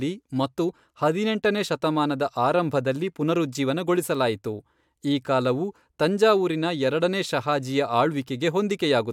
ಮತ್ತು ಹದಿನೆಂಟನೇ ಶತಮಾನದ ಆರಂಭದಲ್ಲಿ ಪುನರುಜ್ಜೀವನಗೊಳಿಸಲಾಯಿತು, ಈ ಕಾಲವು ತಂಜಾವೂರಿನ ಎರಡನೇ ಶಹಾಜಿಯ ಆಳ್ವಿಕೆಗೆ ಹೊಂದಿಕೆಯಾಗುತ್ತದೆ.